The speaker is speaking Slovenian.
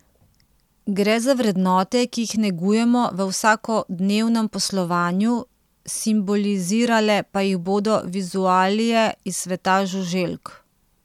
Gre za vrednote, ki jih negujemo v vsakodnevnem poslovanju, simbolizirale pa jih bodo vizualije iz sveta žuželk.